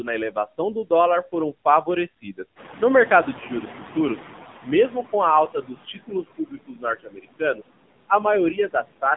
na elevação do dólar foram favorecidas. No mercado de juros futuros, mesmo com a alta dos títulos públicos norte-americanos, a maioria das taxas